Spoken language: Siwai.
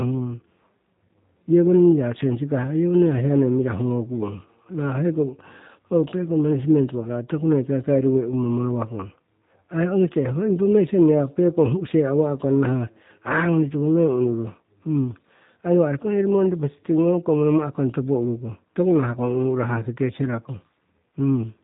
ngung yewoning ya sensi kah yewoning hiya noi mirahu ngokung. Nawa' ho pekong management wako ya toku noi kaikairuwe' uhumo monowakong. Ai ongite nawa' ho information hu'se awa'kong nahah aah ngoni topo meng unurong. Ai nawa'roki ongyori moni deposit ngong kong monoma'kong topo urukong, oku nahakong ong urahah kite sirakong.